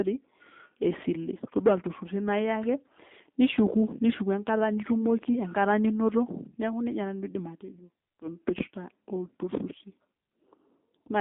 esile. Toduaa ilturruri naa iya ake nishuku, nishuku enkata nitumoki enkata ninoto neaku nai nanu aidim atejo tempirta olturruri.